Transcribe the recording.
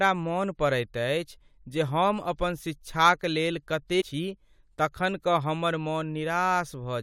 मन पड़ैत अछि जे हम अपन शिक्षाकलेल कतेक छी तखन कऽ हमर मन निराश भऽ